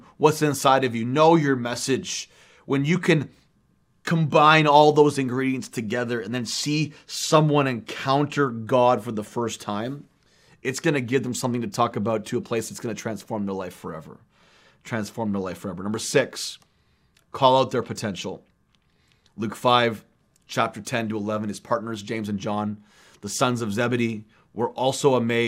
what's inside of you, know your message. When you can combine all those ingredients together and then see someone encounter God for the first time, it's going to give them something to talk about to a place that's going to transform their life forever. Transform their life forever. Number 6, call out their potential. Luke 5, chapter 10 to 11, his partners, James and John, the sons of Zebedee, were also amazed.